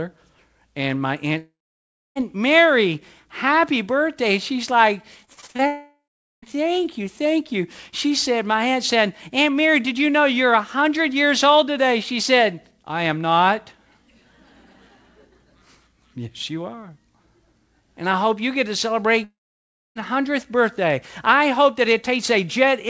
her, and my aunt Aunt Mary, happy birthday. She's like, thank thank you, thank you. She said, my aunt said, Aunt Mary, did you know you're 100 years old today? She said, I am not. Yes, you are. And I hope you get to celebrate 100th birthday. I hope that it takes a jet